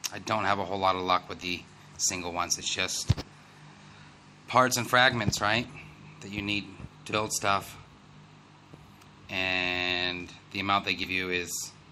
I don't have a whole lot of luck with the single ones. It's just parts and fragments, right, that you need to build stuff. And the amount they give you is